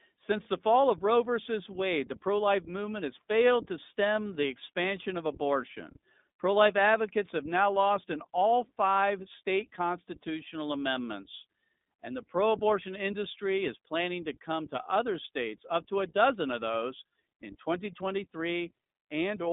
Since the fall of Roe versus Wade, the pro life movement has failed to stem the expansion of abortion. Pro life advocates have now lost in all five state constitutional amendments. And the pro abortion industry is planning to come to other states, up to a dozen of those, in 2023 and